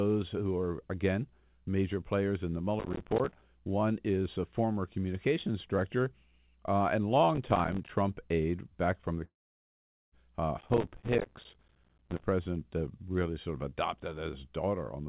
Those who are again major players in the Mueller report. One is a former communications director uh, and longtime Trump aide back from the uh, Hope Hicks. The president uh, really sort of adopted as daughter almost.